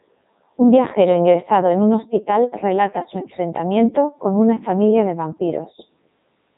Un viajero ingresado en un hospital relata su enfrentamiento con una familia de vampiros.